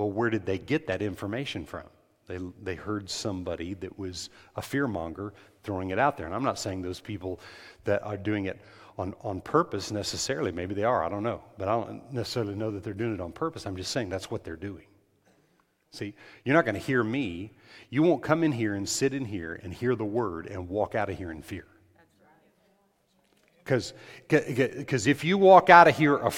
Well, where did they get that information from? They, they heard somebody that was a fearmonger throwing it out there. And I'm not saying those people that are doing it on, on purpose necessarily. Maybe they are, I don't know. But I don't necessarily know that they're doing it on purpose. I'm just saying that's what they're doing. See, you're not going to hear me. You won't come in here and sit in here and hear the word and walk out of here in fear. Because if you walk out of here